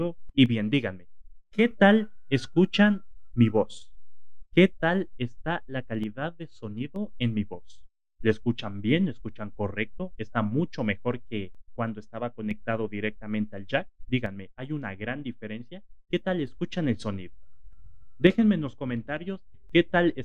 Y bien, díganme, ¿qué tal escuchan mi voz? ¿Qué tal está la calidad de sonido en mi voz? ¿Le escuchan bien? ¿Le escuchan correcto? ¿Está mucho mejor que cuando estaba conectado directamente al jack? Díganme, ¿hay una gran diferencia? ¿Qué tal escuchan el sonido? Déjenme en los comentarios qué tal